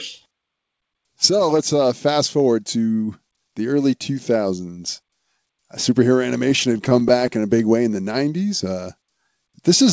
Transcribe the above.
artist. So let's uh, fast forward to the early 2000s. superhero animation had come back in a big way in the 90s. Uh, this is